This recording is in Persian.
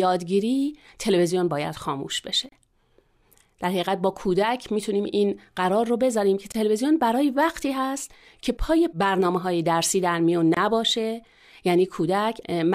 یادگیری تلویزیون باید خاموش بشه در حقیقت با کودک میتونیم این قرار رو بذاریم که تلویزیون برای وقتی هست که پای برنامه های درسی در میون نباشه یعنی کودک